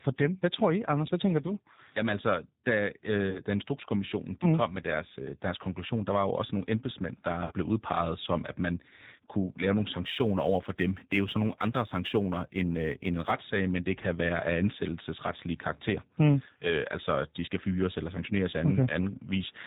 for dem. Hvad tror I, Anders? Hvad tænker du? Jamen altså, da, øh, da Instrukskommissionen de mm. kom med deres, øh, deres konklusion, der var jo også nogle embedsmænd, der blev udpeget som, at man kunne lave nogle sanktioner over for dem. Det er jo sådan nogle andre sanktioner end, øh, end en retssag, men det kan være af ansættelsesretslige karakter. Mm. Øh, altså, de skal fyres eller sanktioneres af anden, okay. anden vis.